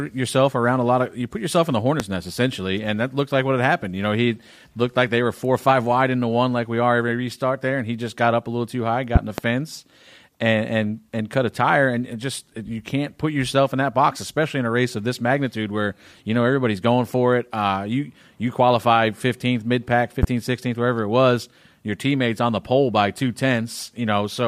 er, yourself around a lot of you put yourself in the hornet's nest essentially, and that looked like what had happened. You know, he looked like they were four or five wide into one, like we are every restart there, and he just got up a little too high, got in the fence, and and and cut a tire and just you can't put yourself in that box especially in a race of this magnitude where you know everybody's going for it uh, you you qualify 15th mid pack 15th 16th wherever it was your teammates on the pole by two tenths you know so